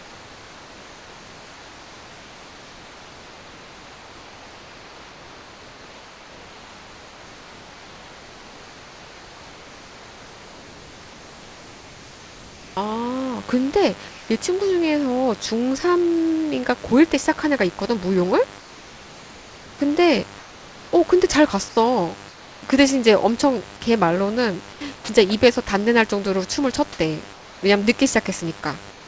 아, 근데 내 친구 중에서 중3인가 고1 때 시작한 애가 있거든, 무용을? 근데 어, 근데 잘 갔어. 그 대신 이제 엄청 걔 말로는 진짜 입에서 단내 날 정도로 춤을 췄대. 왜냐면 늦게 시작했으니까.